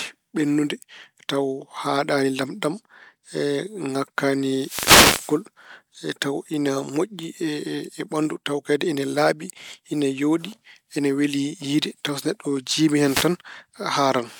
ɓenndude taw haɗaani lamɗam e ŋakkaani safgol tawa ina moƴƴi e- e ɓanndu tawa kadi ina laaɓi, ina yooɗi, ina weli yiyde, tawa so neɗɗo jiimi hen tan haaran.